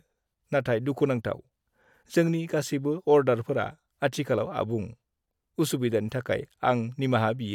नाथाय दुखुनांथाव, जोंनि गासैबो अर्डारफोरा आथिखालाव आबुं। उसुबिदानि थाखाय आं निमाहा बियो।